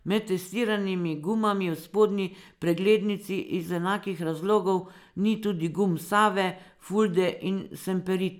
Med testiranimi gumami v spodnji preglednici iz enakih razlogov ni tudi gum Save, Fulde in Semperita.